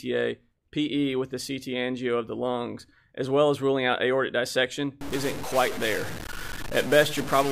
CTA, PE with the CT angio of the lungs, as well as ruling out aortic dissection, isn't quite there. At best, you're probably